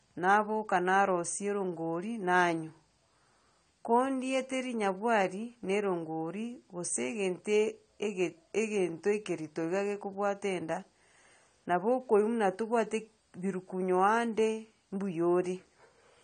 naboka narosia erongori nanywa. Kondiete rinyabwari na erongori gose egente ege egento ekerito iga gekobwata enda, nabo okoigwa muna tobwati birukunyo ande mbuyore.